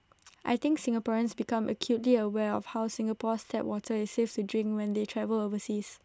I think Singaporeans become acutely aware of how Singapore's tap water is safes to drink when they travel overseas